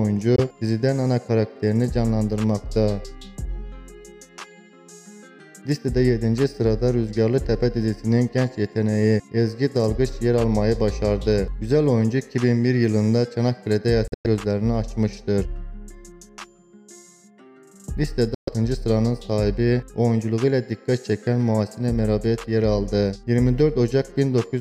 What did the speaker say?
oyuncu diziden ana karakterini canlandırmakta. Listədə 7-ci sırada Rüzgarlı Təpə dizisinin gənc yeteneği Ezgi Dalğıç yer almayı başardı. Gözəl oyuncu 2001 yılında Çanakkale'də yata gözlərini açmışdır. Listədə 6-cı sıranın sahibi oyunculuğu ilə diqqət çəkən Muasinə Merabət yer aldı. 24 Ocaq